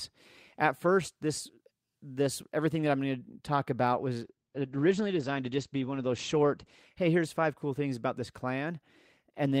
At first, this this everything that I'm going to talk about was originally designed to just be one of those short, hey, here's five cool things about this clan, and